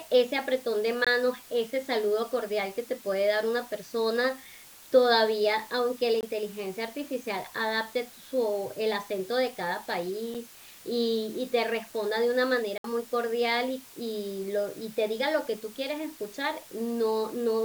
ese apretón de manos, ese saludo cordial que te puede dar una persona, todavía, aunque la inteligencia artificial adapte su, el acento de cada país y, y te responda de una manera muy cordial y, y, lo, y te diga lo que tú quieres escuchar, no, no,